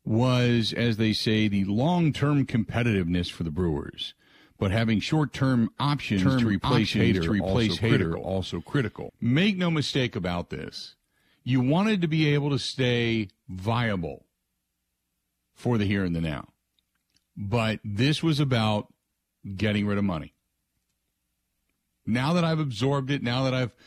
was, as they say, the long-term competitiveness for the Brewers, but having short-term options to replace Hader also critical. Make no mistake about this. You wanted to be able to stay viable for the here and the now. But this was about getting rid of money. Now that I've absorbed it, now that I've